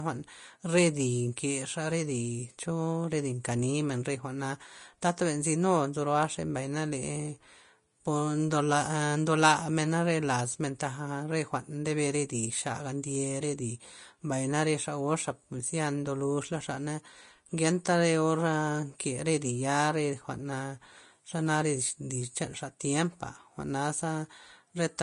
jwa'n re di' nkexa re di' cho re di' nkanimen re jwa'na ta'ta ben nzynu ben nzo ro'axey mbay na le pol ndola' mena re laz men ta re jwa'n ndebe re dixala ndy re di' mbay na re xa gox ze ndolux la'xana ngenta re or re ke re di' ya're jwa'n xanak re ndi'n chan xa tiempa, jwa'naza reta